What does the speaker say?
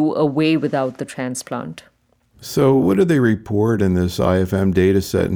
do away without the transplant. So, what do they report in this IFM data set in